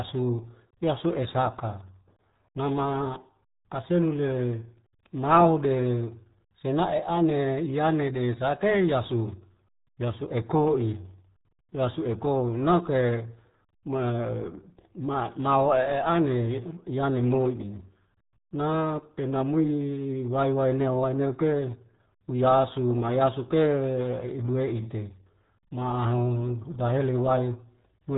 yasu yasu esaka nama aselu le mau de sena'e ane yanede sake yasu yasu eko'i yasu eko nauke mae ma mawe e'ane ye' yane mo'i na penamui wai wai nea waineuk ke uyasu mayasuk ke iduwe'i te maho dahele wae